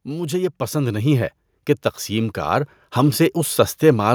مجھے یہ پسند نہیں ہے کہ تقسیم کار ہم سے اس سستے مال